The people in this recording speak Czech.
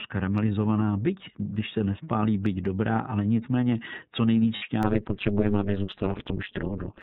skaramelizovaná, byť, když se nespálí, byť dobrá, ale nicméně co nejvíc šťávy potřebujeme, aby zůstalo v tom štrůdlu.